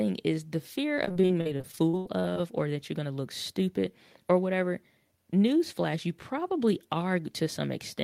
thing is the fear of being made a fool of or that you're going to look stupid or whatever newsflash you probably are to some extent